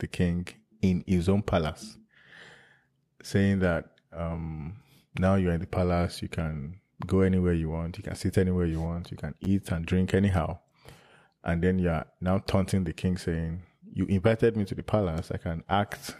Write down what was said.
the king in his own palace, saying that, um, now you're in the palace, you can go anywhere you want, you can sit anywhere you want, you can eat and drink anyhow. And then you are now taunting the king saying, you invited me to the palace. I can act